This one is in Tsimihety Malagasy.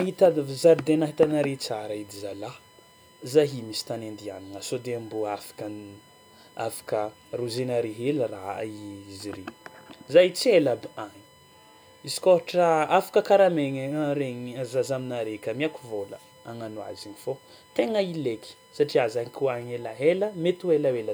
mahita aby avy zaridainahy hitanare tsara edy zalahy, za i misy tany andianana sao de mbô afaka afaka arôzenare hely raha i- izy re, za io tsy ela aby agny, izy kôa ôhatra afaka karamaigna a regny zaza aminare aka amiako vôla hagnano azy igny fô tegna ilaiky satria zahay ko agny elaela mety ho ela ho ela